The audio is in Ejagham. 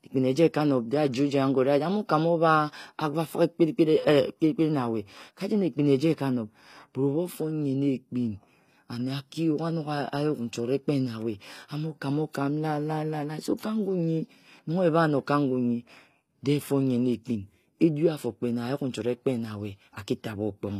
ekpin eje ekanob, de aji-oji ago. de aji. amokam obha abha fighe Kpire-kpiri na we, ka jeu ekpin aja ekanob. But ebhu ofon nyen ekpin. ane aki yuk, anogha-yuk nchot ekpe na we, amokam-okam lai-lai, and so ka ngen nyi, nong ebha. ngan ngi, de efon nyen ekpin edu afo kpe nne ayuk nchot akpe na we, aki tabha okponghe.